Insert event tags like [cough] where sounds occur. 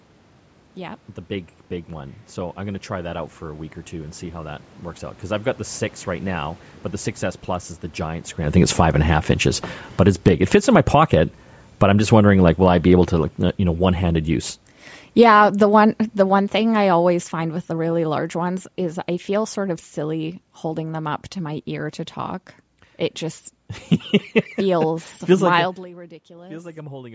Yeah. The big, big one. So I'm going to try that out for a week or two and see how that works out. Because I've got the 6 right now, but the 6S Plus is the giant screen. I think it's five and a half inches, but it's big. It fits in my pocket, but I'm just wondering, like, will I be able to, like, uh, you know, one handed use? Yeah, the one the one thing I always find with the really large ones is I feel sort of silly holding them up to my ear to talk it just [laughs] feels, feels mildly like ridiculous. Feels like I'm holding